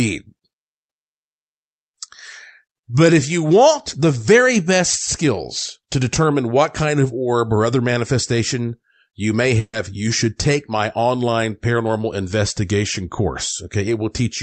But if you want the very best skills to determine what kind of orb or other manifestation you may have, you should take my online paranormal investigation course. Okay. It will teach